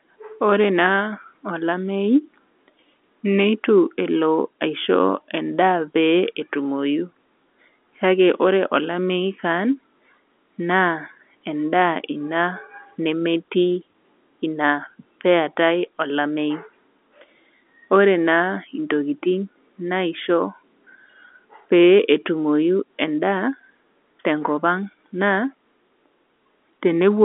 ore naa olamei neitu elo aishoo irkeek ndaa lee etumoki kake ore olamei keon naa ndaa ena nemetii peetai olamei ore naa ntokitin naishoo pee etumo endaa tenkop and naa tenepuo